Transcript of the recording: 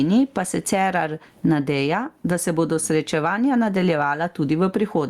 pa se Cerar nadeja, da se bodo srečavanja nadaljevala tudi v prihodnje.